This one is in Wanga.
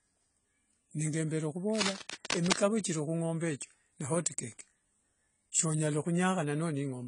nengembere khuvola emikavo kili khungombeyo nikuilinda nengembore khuvola imikavo kilikhu ingombe ni hotcake sonyala khunyakhana noli nende ingombe